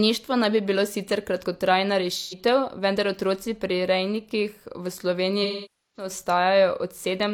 Rejništvo naj bi bilo sicer kratkotrajna rešitev, vendar otroci pri rejnikih v Sloveniji ostajajo od sedem